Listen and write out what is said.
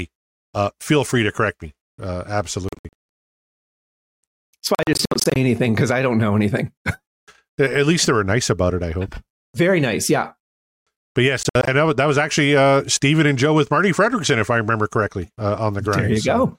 uh, feel free to correct me. Uh, absolutely. That's why I just don't say anything because I don't know anything. At least they were nice about it, I hope. Very nice, yeah. But yes, uh, and that was, actually uh, Steven and Joe with Marti Frederiksen, if I remember correctly, uh, on the grind. There you so, go.